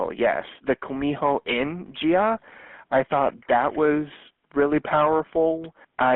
yes, the Kumiho in Gia. I thought that was really powerful. I